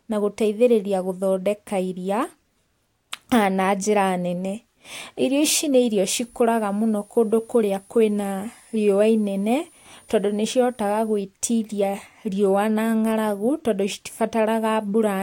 na gũteithĩrĩria gũthondeka iria na njĩra nene, irio ici nĩ irio ikũraga mũno kũndũ kũrĩa kwĩna riũa inene, tondũ nĩ cihotaga gwĩtiria riũa na ng'aragu, tondũ citibataraga mbura